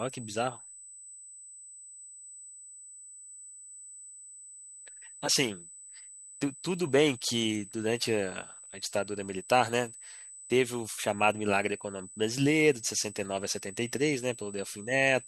Olha que bizarro. Assim, tu- tudo bem que durante a a ditadura militar, né? Teve o chamado Milagre Econômico Brasileiro, de 69 a 73, né, pelo Delfim Neto,